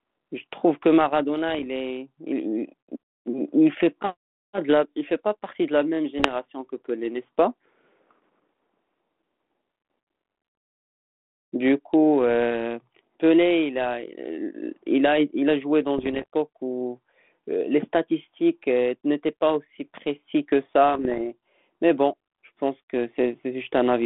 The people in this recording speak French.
Je trouve que Maradona, il est, il, il, il fait pas de la, il fait pas partie de la même génération que Pelé, n'est-ce pas? Du coup, euh, Pelé, il a, il a, il a joué dans une époque où euh, les statistiques euh, n'étaient pas aussi précises que ça, mais, mais bon, je pense que c'est c'est juste un avis